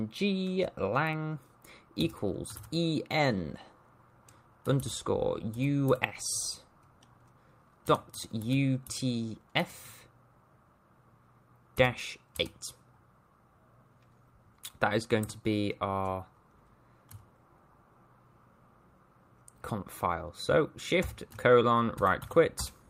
lang equals E-N underscore U-S dot U-T-F dash 8. That is going to be our conf file. So shift colon write quit,